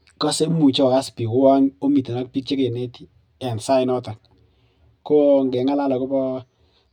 akoimuche kokas biik kouon omiten biik chekeneten en sainoton kko ngengalal akobo